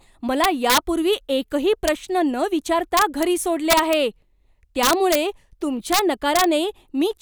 मला या पूर्वी एकही प्रश्न न विचारता घरी सोडले आहे, त्यामुळे तुमच्या नकाराने मी